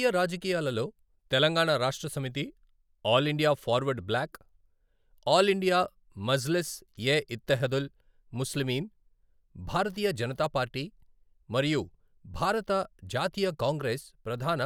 రాజకీయాలలో Telangana Rashtra Samithi, all India forward bloc, all India Majlis e Ittehadul Muslimeen, Bharatiya Janata party మరియు Bharata Jatiya Congress ప్రధాన